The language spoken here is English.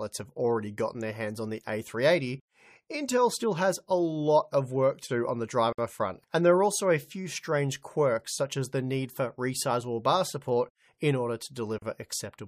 outlets have already gotten their hands on the A380, Intel still has a lot of work to do on the driver front, and there are also a few strange quirks, such as the need for resizable bar support in order to deliver acceptable